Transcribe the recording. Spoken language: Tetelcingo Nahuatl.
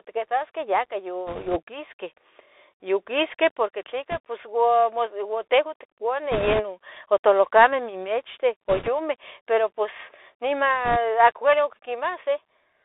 tiquitasqueh yaca yo quisqueh, yoquisqueh porque tleca pos ua tehuan tcuanih yenon o tolocameh, mimechteh, uyomeh, pero pos nima acmo uele oc quimahsih,